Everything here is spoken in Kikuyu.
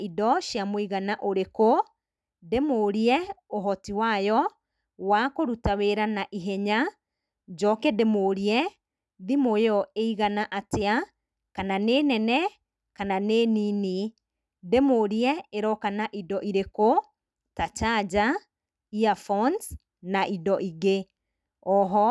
indo cia mwĩigana ũrĩkũ, ndĩmũrie ũhoti wayo wa kũruta wĩra na ihenya, njoke ndĩmũrie, thimũ ĩyo ĩigana atĩa, kana nĩ nene kana nĩ nini, ndĩmũrie ĩroka na indo irĩkũ, ta charger, ear phones, na indo ingĩ nyingĩ, oho